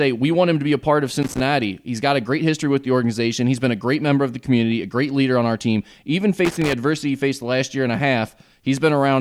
We want him to be a part of Cincinnati. He's got a great history with the organization. He's been a great member of the community, a great leader on our team. Even facing the adversity he faced last year and a half, He's been around